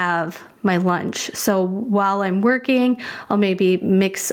have my lunch. So while I'm working, I'll maybe mix